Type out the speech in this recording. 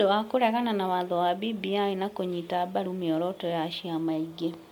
wa kũregana na watho wa BBI na kũnyita mbaru mĩoroto ya ciama ingĩ.